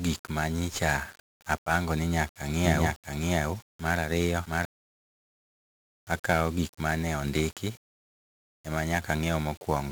gik manyicha apango ni nyaka anyiew. Mar ariyo, akawo gik mane ondiki ema nyaka ang'iew mokwongo